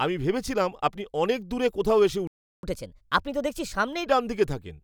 আমি ভেবেছিলাম আপনি অনেক দূরে কোথাও এসে উঠেছেন। আপনি তো দেখছি সামনেই ডানদিকে থাকেন।